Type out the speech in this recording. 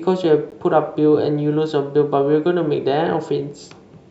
because you have put up bail and you lose your bail but we are going to make that an offence